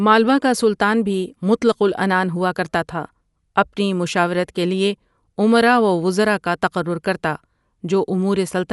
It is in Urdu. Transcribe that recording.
مالوہ کا سلطان بھی مطلق العنان ہوا کرتا تھا، اپنی مشاورت کے لیے امرا و وزرا کا تقرر کرتا، جو امور سلطنت